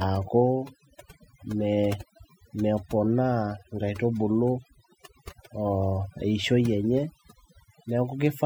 aaku meponaa inkaitubulu eishoi enye neaki keifaa